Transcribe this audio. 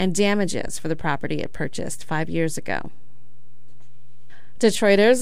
and damages for the property it purchased five years ago. Detroiters